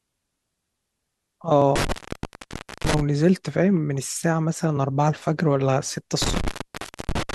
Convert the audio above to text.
اه نزلت فاهم من الساعه مثلا 4 الفجر ولا 6